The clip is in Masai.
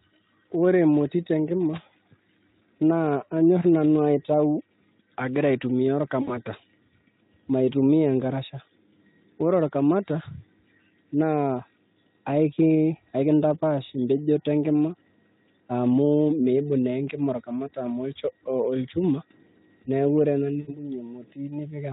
Ore emoti tenkima naa anyorr nanu aitau agira aitumia orkamata maitumia enkarasha, ore orkamata naa kakintapaash empejoto enkima amu miidim naa enkima orkamata amu olchuma, neeku ore ena nimbng'ie emoti nipik